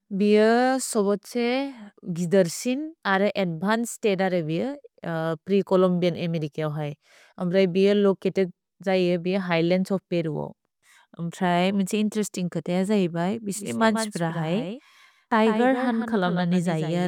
VO सोबोचे गिदर्सिन् अर अद्वन्चेद् तेद र बिअ प्रे-छोलुम्बिअन् अमेरिकव् हए। अम्ब्रै बिअ लोचतेद् जये बिअ हिघ्लन्द्स् ओफ् पेरु वो। अम् त्रए, मेन्से इन्तेरेस्तिन्ग् कतेअ जहि बए, बिस्ने मन्छ् प्रए हए। तिगेर् हुन्त् खलम् नने जये